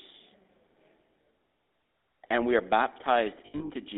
And we are baptized into